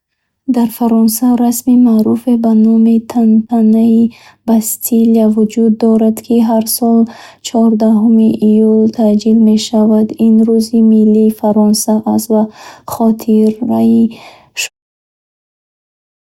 Дар Фаронса расми маъруфе бо номи тантанаи Бастилия вуҷуд дорад, ки ҳар сол чордахуми июл таҷлил мешавад. Ин рӯзи миллии Фаронса аст ва хотираи шӯриши мардумро бар